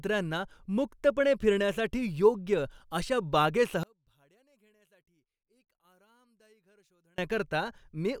कुत्र्यांना मुक्तपणे फिरण्यासाठी योग्य अशा बागेसह भाड्याने घेण्यासाठी एक आरामदायी घर शोधण्याकरता मी